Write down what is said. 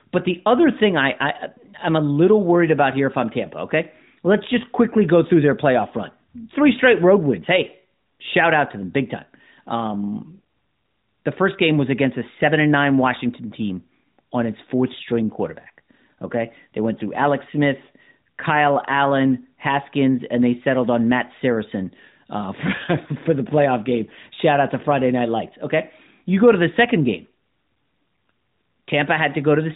but the other thing I, I I'm a little worried about here if I'm Tampa. Okay, let's just quickly go through their playoff run. Three straight road wins. Hey, shout out to them big time. Um, the first game was against a 7 and 9 Washington team on its fourth string quarterback. Okay? They went through Alex Smith, Kyle Allen, Haskins, and they settled on Matt Saracen uh, for, for the playoff game. Shout out to Friday Night Lights. Okay? You go to the second game. Tampa had to go to the